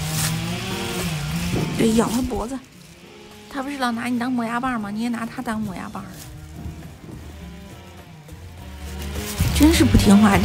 对，咬他脖子。他不是老拿你当磨牙棒吗？你也拿他当磨牙棒真是不听话，这